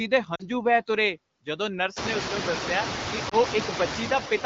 ਦੇ ਹੰਝੂ ਵਹਿ ਤੁਰੇ ਜਦੋਂ ਨਰਸ ਨੇ ਉਸ ਨੂੰ ਦੱਸਿਆ ਕਿ ਉਹ ਇੱਕ ਬੱਚੀ ਦਾ ਪਿਤਾ